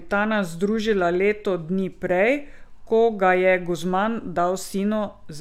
Kapitana združila leto dni prej, ko ga je Guzman dal sinu za